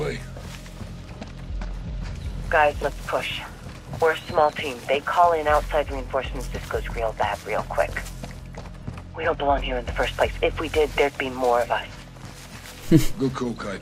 Guys, let's push. We're a small team. They call in outside reinforcements. This goes real bad real quick. We don't belong here in the first place. If we did, there'd be more of us. Good call, Kate.